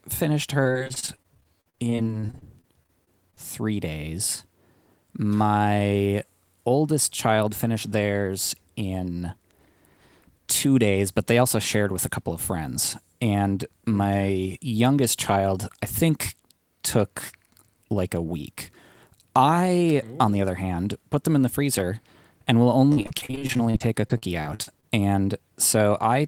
finished hers in three days. My oldest child finished theirs in two days, but they also shared with a couple of friends and my youngest child, I think, took like a week. I, on the other hand, put them in the freezer and will only occasionally take a cookie out. And so I